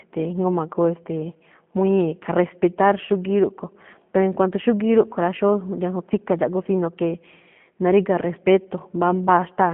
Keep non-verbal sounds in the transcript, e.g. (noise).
e̱ste̱e̱, jngó ma̱goo, e̱ste̱e̱, muñíi̱ khaa respetar xúgíí rúꞌkho̱. Pero en cuanto, xúgíí rúꞌkho̱ rá, xóó (unintelligible) tsíka̱ dxáꞌgú, sino que naríga̱ respeto, mbámbáa xtáa